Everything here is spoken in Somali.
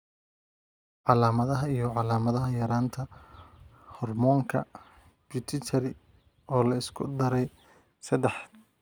Waa maxay calaamadaha iyo calaamadaha yaraanta hormoonka Pituitary, oo la isku daray sadaxad?